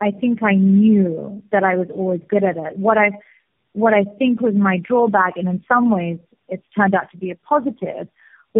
I think I knew that I was always good at it. What I what I think was my drawback, and in some ways it's turned out to be a positive,